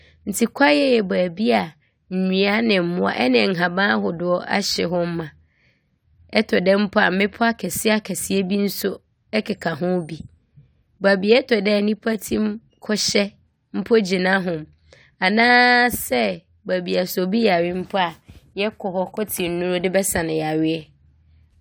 nti kwaej yj baabi a nnua ne mmoa ne nhaban ahodoc ahyjm ma. Ctc da bi mpo a mmepc akjsejakjsej bi so keka ho bi. Baabi a ctc da a, nnipa tim kchyj mpo gye n’ahom anaasj baabi a sj bi yare mpo a,yjkc hc kctete nnuro de bjsa ne yarej.